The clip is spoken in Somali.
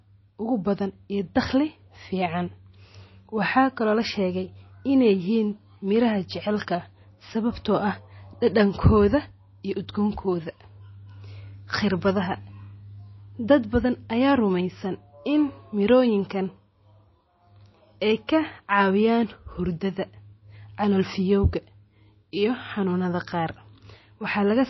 ugu badan iyo dakhli fiicaan. Waxaa kelo la sheegay in ay yihiin miraha jacaylka. Sababtoo ah; dhadhankooda iyo udgoon kooda khirbadaha. Dad badan ayaa rumaysan in mirooyinkan ay ka caawiyaan hurdada, calool fiyoowga, iyo xanuunada qaar. Waxaa laga